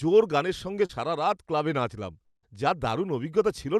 জোর গানের সঙ্গে সারা রাত ক্লাবে নাচলাম। যা দারুণ অভিজ্ঞতা ছিল